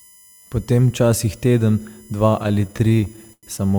Potem včasih teden, dva ali tri samo